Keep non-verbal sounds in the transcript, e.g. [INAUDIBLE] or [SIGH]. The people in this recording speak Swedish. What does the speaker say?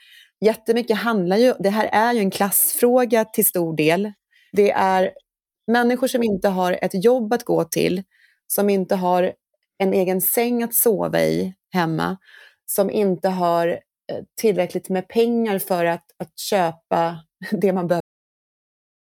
jättemycket handlar ju, det här är ju en klassfråga till stor del. Det är Människor som inte har ett jobb att gå till, som inte har en egen säng att sova i hemma, som inte har eh, tillräckligt med pengar för att, att köpa [LAUGHS] det man behöver